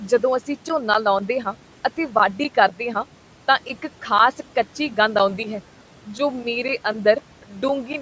ਜਦੋਂ ਅਸੀਂ ਝੋਨਾ ਲਾਉਂਦੇ ਹਾਂ ਅਤੇ ਵਾਢੀ ਕਰਦੇ ਹਾਂ ਤਾਂ ਇੱਕ ਖ਼ਾਸ ਕੱਚੀ ਗੰਧ ਆਉਂਦੀ ਹੈ, ਜੋ ਮੇਰੇ ਅੰਦਰ ਡੂੰਘੀ